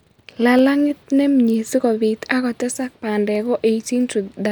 Lalang'it ne myee si kobiit ak kotesak bandek ko 18 to